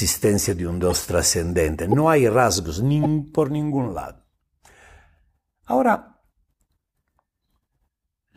existencia de un Dios trascendente. No hay rasgos ni por ningún lado. Ahora,